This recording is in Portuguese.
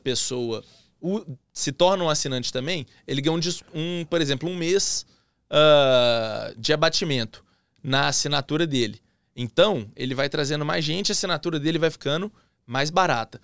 pessoa o... se torna um assinante também, ele ganha um, um por exemplo, um mês uh, de abatimento na assinatura dele. Então, ele vai trazendo mais gente, a assinatura dele vai ficando mais barata.